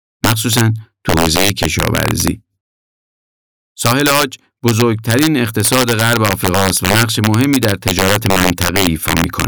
مخصوصاً تو حوزه کشاورزی. ساحل آج بزرگترین اقتصاد غرب آفریقا و نقش مهمی در تجارت منطقه ایفا میکنه.